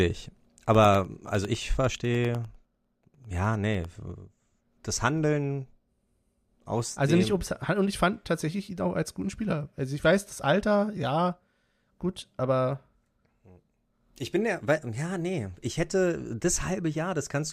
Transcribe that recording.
dich. Aber, also ich verstehe, ja, nee, das Handeln aus. Also nicht ob's, und ich fand tatsächlich ihn auch als guten Spieler. Also ich weiß, das Alter, ja, gut, aber. Ich bin der, weil, ja, nee, ich hätte das halbe Jahr, das kannst